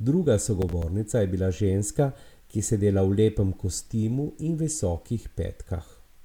Druga sogovornica je bila ženska, ki je sedela v lepem kostimu in visokih petkah.